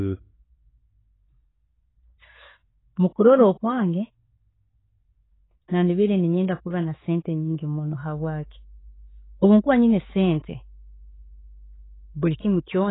Mukurola okwange, nakubiire ninyenda kuba na sente nyingi habwokwaaki obu nkuba nyine sente, buri kimu kyoona